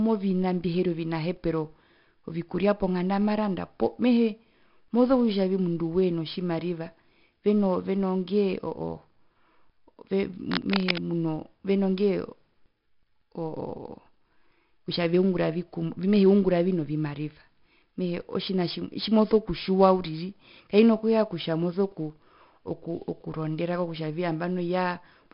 movina mbiheri ovinahepero, ovikuria ponganda maranda po mehee moso kutjiwa kutjavi omunduwee notjimariva venoo veno venongee o o o mehee veno mehee kutja veunguravi kumwe mehee unguravi novimariva mhe otjina tjimoso kutjiwa uriri kaina kuheya kutja moso kuronderako kutja nambano marire kutja yaa